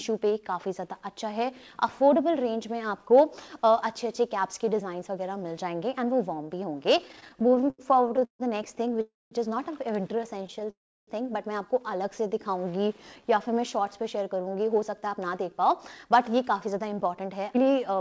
पे काफ़ी ज़्यादा अच्छा है अफोर्डेबल रेंज में आपको अच्छे अच्छे कैप्स के डिज़ाइंस वगैरह मिल जाएंगे एंड वो वॉम भी होंगे moving forward to the next thing which is not a winter essential thing but मैं आपको अलग से दिखाऊंगी या फिर मैं शॉर्ट्स पर शेयर करूंगी हो सकता है आप ना देख पाओ बट ये काफ़ी ज़्यादा इंपॉर्टेंट है मतलब